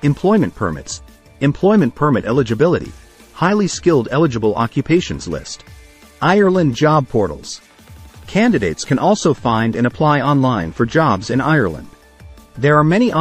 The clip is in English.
employment permits, employment permit eligibility, highly skilled eligible occupations list. Ireland job portals. Candidates can also find and apply online for jobs in Ireland. There are many